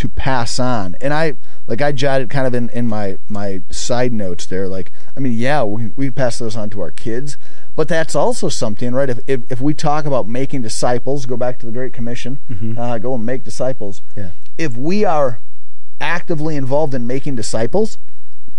to pass on. And I like I jotted kind of in, in my my side notes there. Like I mean, yeah, we we pass those on to our kids, but that's also something, right? If if, if we talk about making disciples, go back to the Great Commission, mm-hmm. uh, go and make disciples. Yeah. If we are actively involved in making disciples,